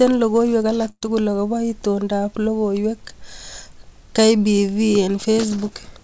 logoiwek alatugul akobo itondoab logoiwekab K.B.V eng facebuk